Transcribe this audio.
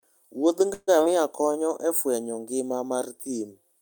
wuodh ngamia konyo e fwenyo ngima mar thim